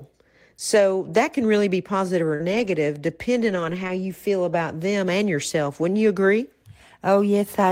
So that can really be positive or negative, depending on how you feel about them and yourself. Wouldn't you agree? Oh, yes, I